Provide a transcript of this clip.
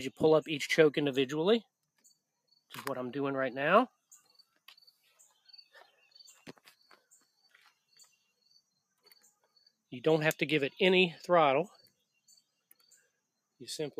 you pull up each choke individually, which is what I'm doing right now. You don't have to give it any throttle. You simply